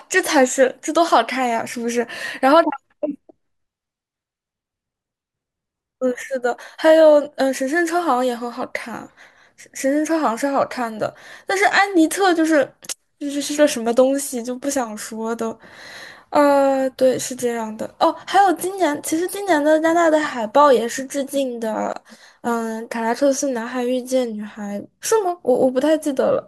这才是这多好看呀，是不是？然后。是的，还有，嗯、神圣车好像也很好看，神神圣车好像是好看的，但是安妮特就是，就是是个什么东西就不想说的，呃，对，是这样的。哦，还有今年，其实今年的戛纳的海报也是致敬的，嗯，卡拉克斯男孩遇见女孩是吗？我我不太记得了，